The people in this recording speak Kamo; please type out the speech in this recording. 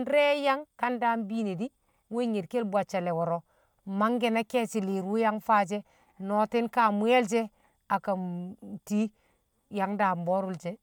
bandi̱ri̱ yang yang ka ndaam biine di̱ me̱ nyed ke̱l bwadale̱ wo̱ro̱ mangke̱ na ke̱e̱shi̱ li̱r wṵ yang faashi̱ no̱o̱ti̱n ka muli̱ye̱ she̱ a kam tii yang daam bo̱o̱rṵm she̱